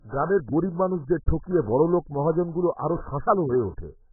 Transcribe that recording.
গ্রামের গরীব মানুষদের ঠকিয়ে বড়লোক মহাজনগুলো আরও শাঁসালো হয়ে ওঠে!